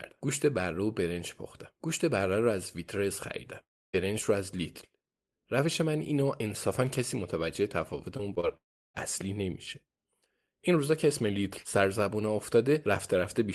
کردم. گوشت بره و برنج پختم. گوشت بره رو از ویترز خریدم برنج رو از لیتل. روش من اینو انصافا کسی متوجه تفاوتمون با اصلی نمیشه این روزا که اسم لیتل سر زبون افتاده رفته رفته